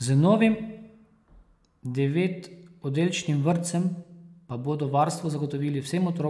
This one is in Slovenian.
Z novim devetoddelčnim vrtcem pa bodo varstvo zagotovili vsem